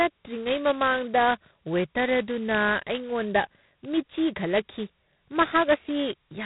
ꯆꯠꯇ꯭ꯔꯤꯉꯩ ꯃꯃꯥꯡꯗ ꯋꯦꯇꯔ ꯑꯗꯨꯅ ꯑꯩꯉꯣꯟꯗ ꯃꯤꯠꯆꯤ ꯈꯠꯂꯛꯈꯤ꯫ ꯃꯍꯥꯛ ꯑꯁꯤ